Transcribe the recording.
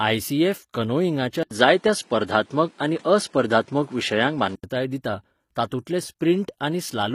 ICF कॅनोइंगाच्या जायत्या स्पर्धात्मक आनी अस्पर्धात्मक विशयांक मान्यताय दिता, तातूंतले स्प्रींट आनी स्लालोम